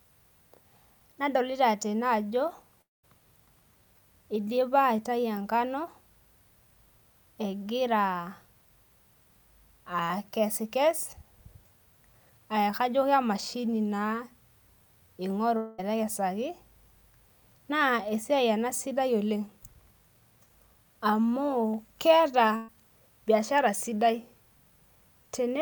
nadolita tene ajo idipa aitai enkano egira akesikes e kajo kemashini naa ing'oru metekesaki na esiai ena sidai oleng amu keeta biashara sidai tenelo